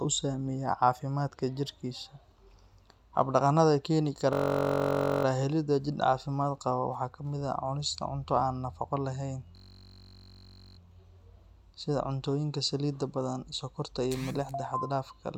u saameeyaa caafimaadka jidhkiisa. Hab-dhaqannada keeni karaah helida jidh caafimaad qaba waxaa ka mid ah cunista cunto aan nafaqo lahayn sida cuntooyinka saliidda badan, sokorta iyo milixda xad dhaafka ah